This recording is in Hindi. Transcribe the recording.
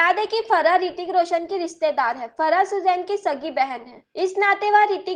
दे की फराह ऋतिक रोशन की रिश्तेदार है फराह सुजैन की सगी बहन है इस नाते वह ऋतिक